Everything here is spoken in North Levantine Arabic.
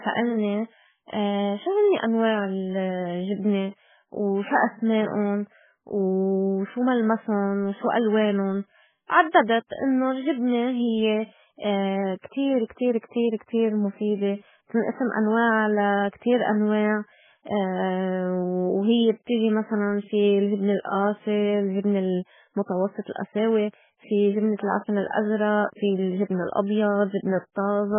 سألني شو هنّي أنواع الجبنة؟ وشو أسمائُن؟ و شو ملمسُن؟ وشو ألوانُن؟ عدّدت إنّو الجبنة هيّ كتير- كتير- كتير- كتير مُفيدة بتنئسم أنواع لا كتير أنواع وهيّ بتيجي مسلاً في الجبنة الئاسي، الجبنة المتوسّطة الئساوي، في جبنة العفن الأزرئ، في الجبن الأبيض، جبنة الطّازة،